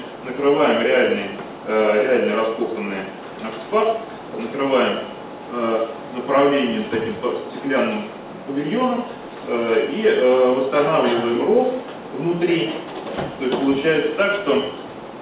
накрываем реальные, э, реальные раскопанные артефакты накрываем э, направление этим стеклянным павильоном э, и э, восстанавливаем ров внутри. То есть получается так, что